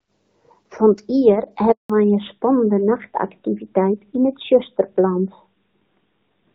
Fan 't jier hawwe wy in spannende nachtaktiviteit yn it tsjuster pland.